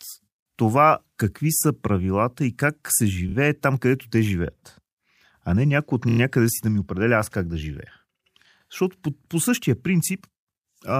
това какви са правилата и как се живее там, където те живеят. А не някой от някъде си да ми определя аз как да живея. Защото по, по същия принцип